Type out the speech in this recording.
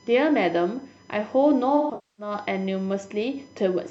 dear Madam I hold no personal animosity towards